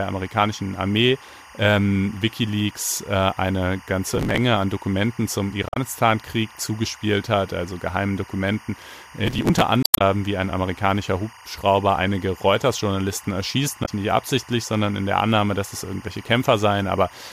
der amerikanischen Armee, ähm, Wikileaks äh, eine ganze Menge an Dokumenten zum Irak- Afghanistan-Krieg zugespielt hat, also geheimen Dokumenten, äh, die unter anderem haben, wie ein amerikanischer Hubschrauber einige Reuters-Journalisten erschießt, nicht absichtlich, sondern in der Annahme, dass es irgendwelche Kämpfer sind sein, aber